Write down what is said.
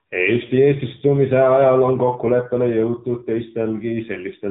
Eesti eesistumise ajal on kokkuleppele jõutud teistelgi sellistel